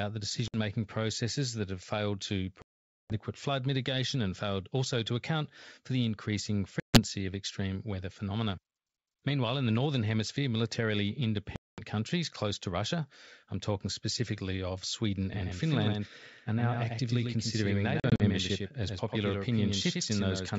about the decision making processes that have failed to provide adequate flood mitigation and failed also to account for the increasing frequency of extreme weather phenomena. Meanwhile, in the Northern Hemisphere, militarily independent countries close to Russia, I'm talking specifically of Sweden and Finland, are now actively considering NATO membership as popular opinion shifts in those